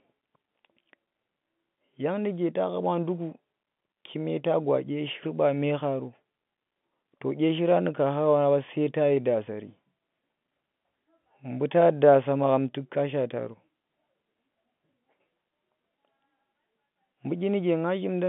yang nuke ta khama nduku kime ta gwa dyeshir ba me kharo to shira nuka khaga wanang ɓa sai ta daasa, bu daasa magham ka shaata ro mbu dyi nake nga shimndan